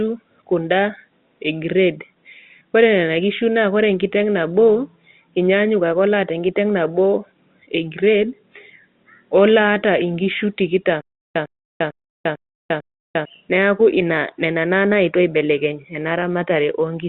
kunda e grade ore nena kishu naa kore enkiteng nabo enyaanyuk ake oloota enkiteng nabo e grade oloata inkishu tikitam naaku ina nena naa naetuo aibelekeny ena ramatare onkishu